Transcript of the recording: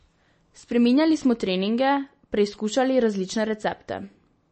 Spreminjali smo treninge, preizkušali različne recepte ...